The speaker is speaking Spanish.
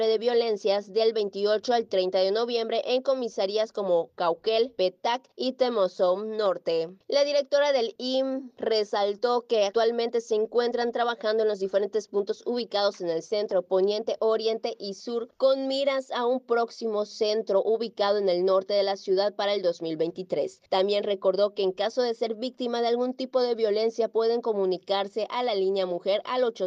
de violencias del 28 al 30 de noviembre en comisarías como Cauquel, Petac y Temozón Norte. La directora del IM resaltó que actualmente se encuentran trabajando en los diferentes puntos ubicados en el centro, poniente, oriente y sur con miras a un próximo centro ubicado en el norte de la ciudad para el 2023. También recordó que en caso de ser víctima de algún tipo de violencia pueden comunicarse a la línea mujer al